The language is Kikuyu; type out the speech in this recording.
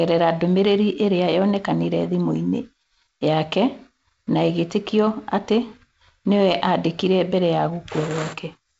kũgerera ndũmĩrĩri ĩrĩa yonekanire thimũ-inĩ yake na ĩgĩĩtĩkio atĩ nĩ we aandĩkire mbere ya gũkũa gwake.